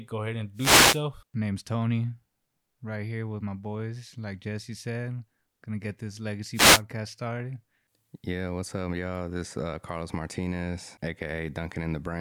go ahead and introduce yourself. Name's Tony. Right here with my boys, like Jesse said, gonna get this legacy podcast started. Yeah, what's up, y'all? This uh, Carlos Martinez, aka Duncan in the